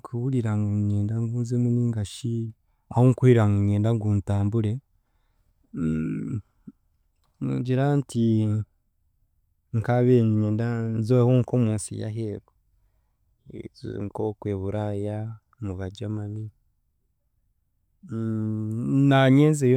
gunkuhurira ngu niinyenda nzemu ningasha ahunkuhurira ngu niinyenda ngu ntambure ningira nti nkaabiire niinyenda nzeho nk'omunsi y’aheeru nk'okwe Buraya muba Germany naanye nzeyo